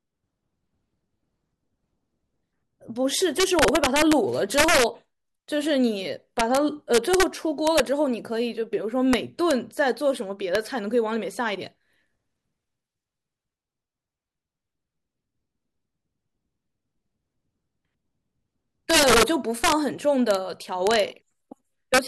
不是，就是我会把它卤了之后，就是你把它呃最后出锅了之后，你可以就比如说每顿再做什么别的菜，你可以往里面下一点。对，我就不放很重的调味，就